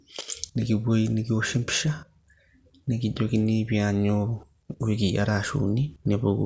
nikipuoi nikiwoshi e mpisha nikijokini pee iyanyu iwikii are ashu uni nepuku